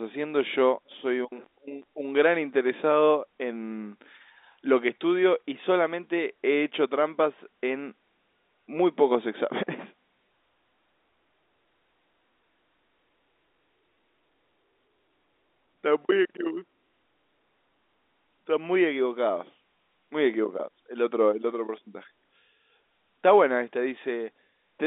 haciendo. Yo soy un, un- un gran interesado en lo que estudio y solamente he hecho trampas en muy pocos exámenes. Estás muy equivo- estás muy equivocados, muy equivocados. El otro, el otro porcentaje. Está buena esta, dice,